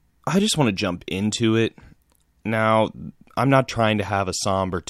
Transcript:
I just want to jump into it. Now, I'm not trying to have a somber